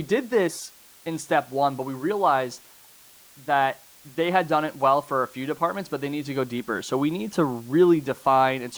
did this in step one, but we realized that they had done it well for a few departments, but they need to go deeper. So we need to really define and